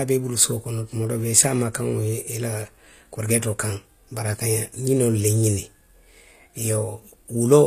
a be i bulu suo kono tumadoo i se a maakaŋo moyi i la korikeetoo kaŋ, bari a ka ňinoolu le ňiniŋ. Iyoo, wuloo